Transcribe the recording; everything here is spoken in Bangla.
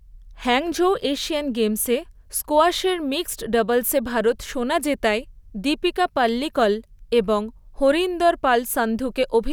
হ্যাংঝৌ এশিয়ান গেমসে স্কোয়াশের মিক্স ডাবলসে ভারত সোনা জেতায় দীপিকা পাল্লিকল এবং হরিন্দর পাল সান্ধুকে